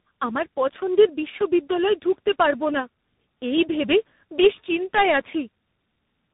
আমার পছন্দের বিশ্ববিদ্যালয়ে ঢুকতে পারব না, এই ভেবে বেশ চিন্তায় আছি।